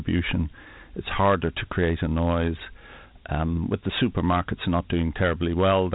distribution, it's harder to create a noise. Um, with the supermarkets not doing terribly well,